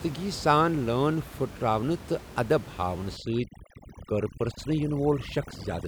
سان لٲن پھُٹراونہٕ تہٕ ادب ہاونہٕ سۭتۍ كٕرِ پرژھنہٕ یِنہٕ وول شخص زیادٕتر